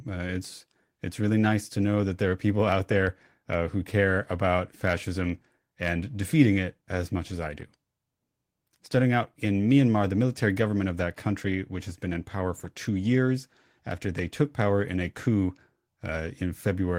Uh, it's it's really nice to know that there are people out there uh, who care about fascism and defeating it as much as I do. Starting out in Myanmar, the military government of that country, which has been in power for two years after they took power in a coup uh, in February